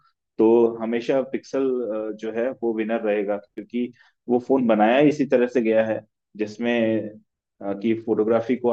तो हमेशा पिक्सल जो है वो विनर रहेगा क्योंकि वो फोन बनाया ही इसी तरह से गया है जिसमें अ, कि फोटोग्राफी को